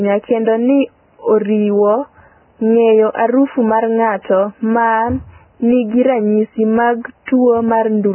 kendo ne oriwo ng’eyo aruf mar ng’at ma nigi ranyisi mag tuwo mar